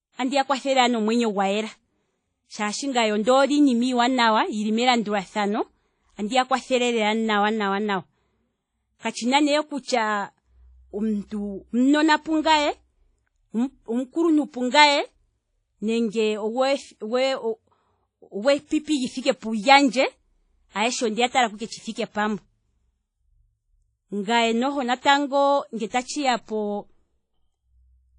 Andiya kwathele wala nomwenyo gwa yela, shaashi ngaye ondoole iinima iiwanawa yili melandulathano, andiya kwathele lela nawa nawa, katshina nee kutya omuntu omunona pungaye, omukuluntu pungaye, nenge ogwe ogwe ogwe pipi lyithike pungaye, ayeshe ondeya ta lako ike tshithike pamwe, ngaye noho natango nge ta tshiya po